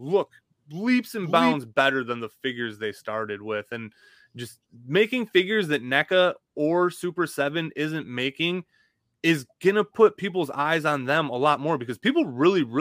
look leaps and bounds better than the figures they started with and just making figures that NECA or Super 7 isn't making is going to put people's eyes on them a lot more because people really really